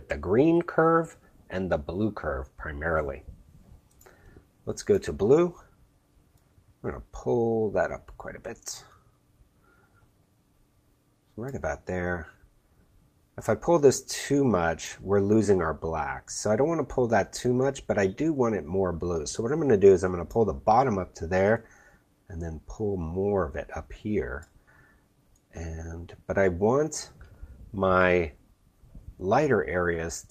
the green curve and the blue curve primarily. Let's go to blue I'm going to pull that up quite a bit. So right about there. If I pull this too much, we're losing our blacks. So I don't want to pull that too much, but I do want it more blue. So what I'm going to do is I'm going to pull the bottom up to there and then pull more of it up here. And But I want my lighter areas